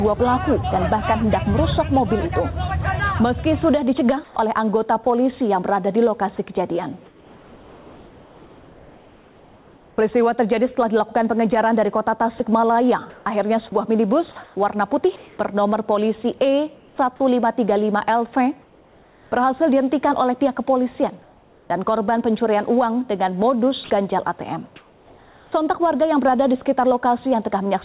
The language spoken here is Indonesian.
kedua pelaku dan bahkan hendak merusak mobil itu. Meski sudah dicegah oleh anggota polisi yang berada di lokasi kejadian. Peristiwa terjadi setelah dilakukan pengejaran dari kota Tasikmalaya. Akhirnya sebuah minibus warna putih bernomor polisi E1535LV berhasil dihentikan oleh pihak kepolisian dan korban pencurian uang dengan modus ganjal ATM. Sontak warga yang berada di sekitar lokasi yang tengah